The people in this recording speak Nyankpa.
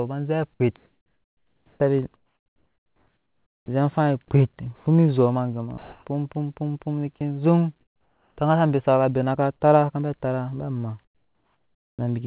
ma je pwet bi tabe zɛɛ afan pwet ma fpam ezop ma gema pum pum pum nike zuŋ kuna abe sawe engabe naka tama zabɛ tara bɛɛ ma nabi